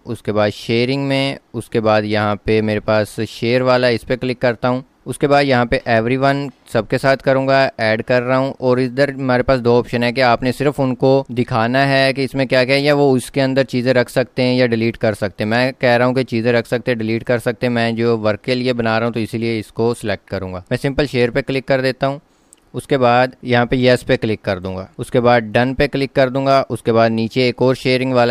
उसके बाद शेयरिंग में उसके बाद यहाँ पे मेरे पास शेयर वाला इस पर क्लिक करता हूँ उसके बाद यहाँ पे वन सबके साथ करूँगा ऐड कर रहा हूँ और इधर हमारे पास दो ऑप्शन है कि आपने सिर्फ उनको दिखाना है कि इसमें क्या क्या है या वो उसके अंदर चीज़ें रख सकते हैं या डिलीट कर सकते हैं मैं कह रहा हूँ कि चीज़ें रख सकते हैं डिलीट कर सकते हैं मैं जो वर्क के लिए बना रहा हूँ तो इसीलिए इसको सिलेक्ट करूँगा मैं सिंपल शेयर पर क्लिक कर देता हूँ उसके बाद यहाँ पे येस पे क्लिक कर दूंगा उसके बाद डन पे क्लिक कर दूंगा उसके बाद नीचे एक और शेयरिंग वाला